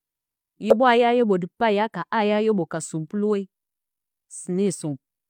Yeɓwa hya yeɓwo dɨ paiya ka yeɓwa hya yeɓwo ka sunpuluwe. sɨne som.